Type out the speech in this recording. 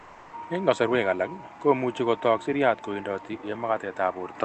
Eng' kasarwek alak komuchi kotok siryat kowendoti eng' magatetab borto